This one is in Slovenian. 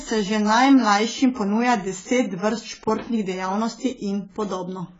se že najmlajšim ponuja deset vrst športnih dejavnosti in podobno.